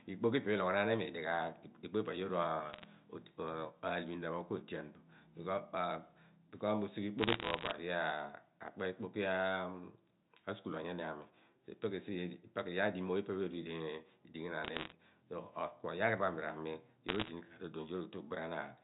Ikpoki pho ipe iloghonaan iimi dianaagh, ikpoki pho ipe pho goor aal bo ihna phno ku ozlian bo io mi usughe ikpori pho ipe pho ku mi aghi akpi ikpoki phno ipi pho aghi akpi kpoki askul onyani aami epi ku esh epe ku iyaar di ikpoki imiri iph pho ipe pho idigninaan iimi ku oyaghiri pho anu ami imii ni ka annlon yoor ko/gboranaan.